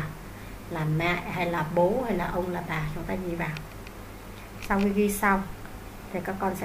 là mẹ hay là bố hay là ông là bà chúng ta ghi vào sau khi ghi xong thì các con sẽ